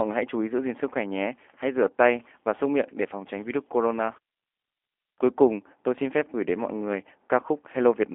người hãy chú ý giữ gìn sức khỏe nhé. Hãy rửa tay và súc miệng để phòng tránh virus corona. Cuối cùng, tôi xin phép gửi đến mọi người ca khúc Hello Việt